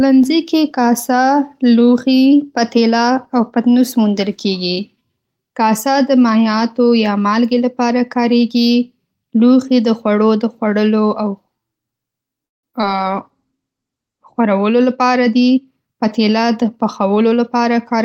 پخلنځي کې کاسه، لوښي، پتیله، او پتنوس موندل کېږي. کاسه د مایعاتو یا مالګې لپاره کارېږي. لوښي د خوړو د خوړلو او خورولو لپاره دی. پتیله د پخولو لپاره